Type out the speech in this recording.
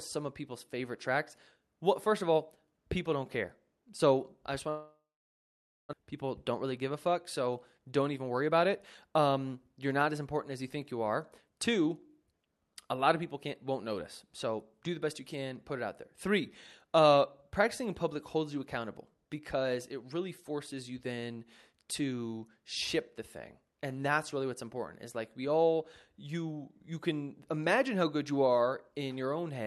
some of people's favorite tracks. Well, first of all, people don't care. So I just want people don't really give a fuck. So don't even worry about it. Um, you're not as important as you think you are. Two, a lot of people can't won't notice. So do the best you can, put it out there. Three, uh, practicing in public holds you accountable because it really forces you then to ship the thing and that's really what's important is like we all you you can imagine how good you are in your own head